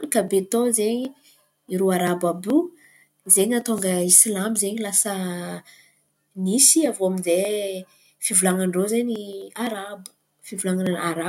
be tao zen̈y irô arabo àby io, zen̈y nahatonga islamo zen̈y lasa nisy. Avô amizay fivolan̈an-drô zen̈y arabo. Fivolan̈ana arabo